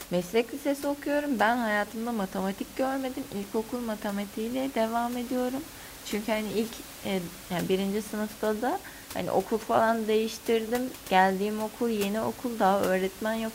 meslek lisesi okuyorum. Ben hayatımda matematik görmedim. İlkokul matematiğiyle devam ediyorum. Çünkü hani ilk e, yani birinci sınıfta da hani okul falan değiştirdim. Geldiğim okul yeni okul daha öğretmen yok